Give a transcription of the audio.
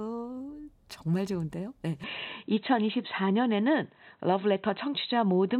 아이고, 정말 좋은데요? 네. 2024년에는 러브레터 청취자 모든